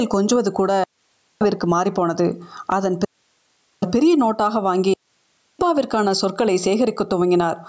கொஞ்சுவது கூட நெல்பாவிற்கு மாறிப்போனது அதன் அவர் பெரிய நோட்டாக வாங்கி நெல்பாவிற்கான சொற்களை சேகரிக்க துவங்கினார்